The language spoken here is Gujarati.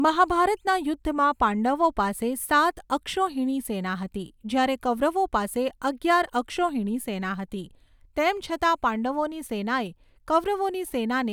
મહાભારતના યુદ્ધમાં પાંડવો પાસે સાત અક્ષૌહિણી સેના હતી જ્યારે કૌરવો પાસે અગિયાર અક્ષૌહિણી સેના હતી. તેમ છતાં પાંડવોની સેનાએ કૌરવોની સેનાને